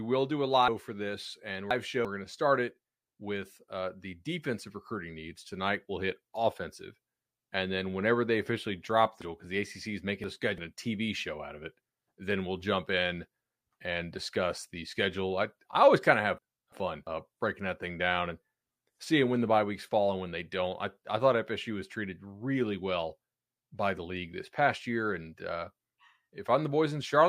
will do a live show for this, and we're going to start it with uh, the defensive recruiting needs tonight. We'll hit offensive, and then whenever they officially drop the schedule, because the ACC is making a TV show out of it, then we'll jump in and discuss the schedule. I, I always kind of have fun uh, breaking that thing down and seeing when the bye weeks fall and when they don't. I, I thought FSU was treated really well by the league this past year. And uh, if I'm the boys in Charlotte,